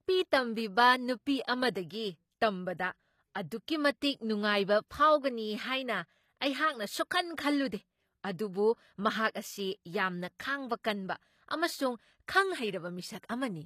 ꯇꯥꯛꯄꯤ ꯇꯝꯕꯤꯕ ꯅꯨꯄꯤ ꯑꯃꯗꯒꯤ ꯇꯝꯕꯗ ꯑꯗꯨꯛꯀꯤ ꯃꯇꯤꯛ ꯅꯨꯡꯉꯥꯏꯕ ꯐꯥꯎꯒꯅꯤ ꯍꯥꯏꯅ ꯑꯩꯍꯥꯛꯅ ꯁꯨꯛꯈꯟ ꯈꯜꯂꯨꯗꯦ, ꯑꯗꯨꯕꯨ ꯃꯍꯥꯛ ꯑꯁꯤ ꯌꯥꯝꯅ ꯈꯥꯡꯕ ꯀꯟꯕ ꯑꯃꯁꯨꯡ ꯈꯪ ꯍꯩꯔꯕ ꯃꯤꯁꯛ ꯑꯃꯅꯤ